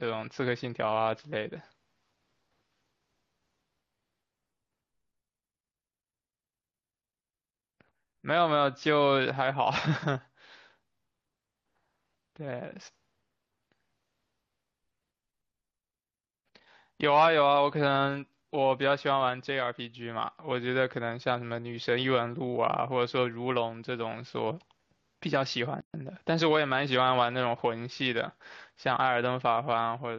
这种刺客信条啊之类的。没有没有，就还好。对，有啊有啊，我可能我比较喜欢玩 JRPG 嘛，我觉得可能像什么《女神异闻录》啊，或者说《如龙》这种说比较喜欢的，但是我也蛮喜欢玩那种魂系的，像《艾尔登法环》啊或者